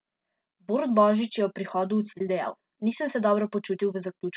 Borut Božič je po prihodu v cilj dejal: ''Nisem se dobro počutil v zaključku